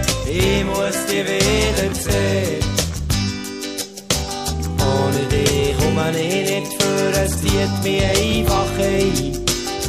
ich muss dich wieder sehen. Ohne dich komme ich nicht vor, es zieht mich einfach ein.